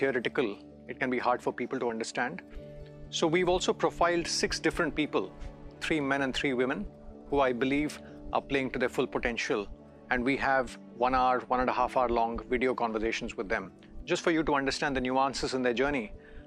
theoretical, it can be hard for people to understand. So we've also profiled six different people three men and three women who I believe are playing to their full potential. And we have one hour, one and a half hour long video conversations with them, just for you to understand the nuances in their journey